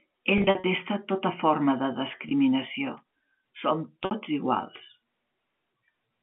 Ell detesta tota forma de discriminació: som tots iguals.